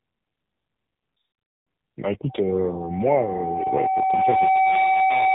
Bah écoute, euh, moi, euh, ouais, co- comme toi, j'ai j'ai- j'ai fait un,